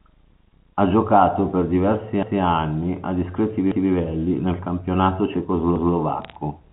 Ha giocato per diversi anni a discreti livelli nel campionato cecoslovacco.